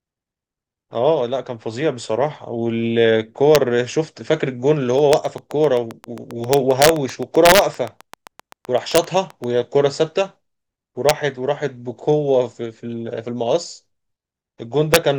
اه لا كان فظيع بصراحة والكور شفت فاكر الجون اللي هو وقف الكورة و- وهو وهوش والكورة واقفة وراح شاطها وهي الكورة ثابتة وراحت وراحت بقوة في في ال- في المقص الجون ده كان